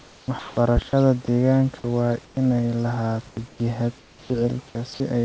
Waxbarashada deegaanka waa inay lahaato jihada ficilka si ay